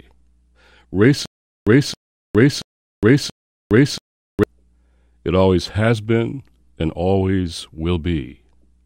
Racism It always has been and always will be.